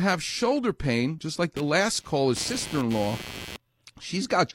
have shoulder pain, just like the last caller's sister-in-law. She's got